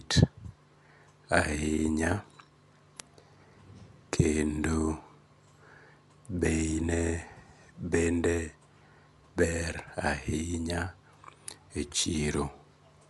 ahinya kendo beine bende ber ahinya e chiro,